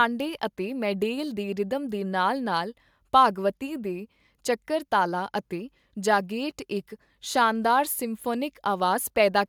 ਚਾਂਡੇ ਅਤੇ ਮੈਡੇਲ ਦੇ ਰਿਦਮ ਦੇ ਨਾਲ ਨਾਲ ਭਾਗਵਤੀ ਦੇ ਚਕਰਤਾਲਾ ਅਤੇ ਜਾਗੇਟ ਇੱਕ ਸ਼ਾਨਦਾਰ ਸਿੰਫੋਨਿਕ ਆਵਾਜ਼ ਪੈਦਾ